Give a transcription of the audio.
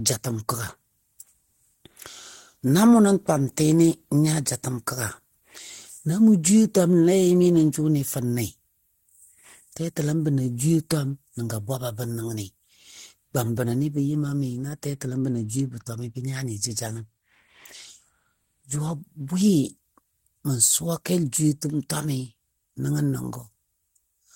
jatəm kəgga. Na mʊ nən twamtini n nya jatəm kəgga, na mou jwiye twamle mi nən jʊni fənne. Tɛtəlam bənɔ a jwiyetəm nəngɔ a bwa ban nəngəni, gwam bənɔ ni bə yɨma mi na bə jwiyebɔ twami miso bə nya jəjalənle. Jʊ a bwɨ mə suwa kel jwiyetəm twami nənga nəngɔ,